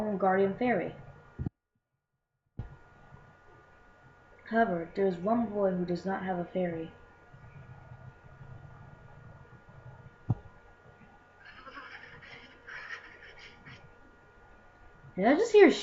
own guardian fairy. However, there is one boy who does not have a fairy. Did I just hear